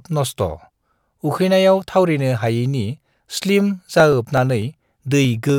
नस्ठ उखैनायाव थावरिनो हायैनि स्लिम जाओबनानै दै गो